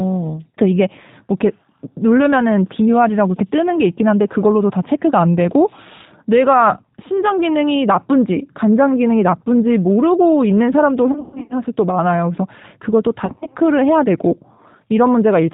어. 그 이게 뭐 이렇게 누르면은 DUR이라고 이렇게 뜨는 게 있긴 한데 그걸로도 다 체크가 안 되고 뇌가 신장 기능이 나쁜지 간장 기능이 나쁜지 모르고 있는 사람도 상당히 사실 또 많아요. 그래서 그걸 또 다 체크를 해야 되고 이런 문제가